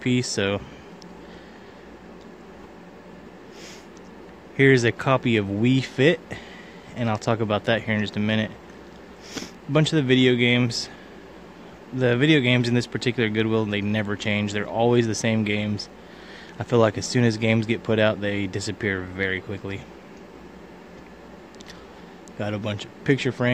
piece, so here's a copy of Wii Fit, and I'll talk about that here in just a minute. A bunch of the video games. The video games in this particular Goodwill, they never change. They're always the same games. I feel like as soon as games get put out, they disappear very quickly. Got a bunch of picture frames,